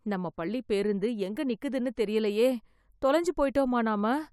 நம்ம பள்ளிப் பேருந்து எங்க நிக்குதுன்னுத் தெரியலையே. தொலைஞ்சு போய்ட்டோமா நாம?